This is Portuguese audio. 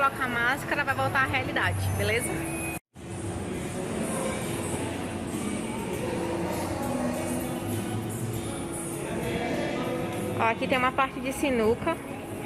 colocar máscara, vai voltar à realidade, beleza? Ó, aqui tem uma parte de sinuca.